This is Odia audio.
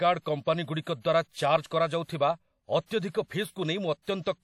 କାର୍ଡ କମ୍ପାନୀଗୁଡ଼ିକ ଦ୍ୱାରା ଚାର୍ଜ କରାଯାଉଥିବା ଅତ୍ୟଧିକ ଫିସ୍‌କୁ ନେଇ ମୁଁ ଅତ୍ୟନ୍ତ